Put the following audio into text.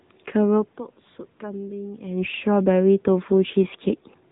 Keropok Soup Kambing and Strawberry Tofu Cheesecake